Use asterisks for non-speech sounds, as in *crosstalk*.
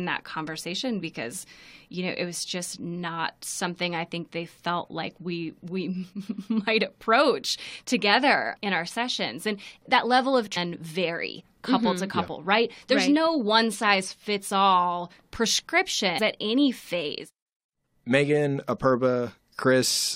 that conversation because you know, it was just not something I think they felt like we we *laughs* might approach together in our sessions. And that level of can vary couple mm-hmm. to couple, yeah. right? There's right. no one size fits all prescription at any phase. Megan, Apurba, Chris,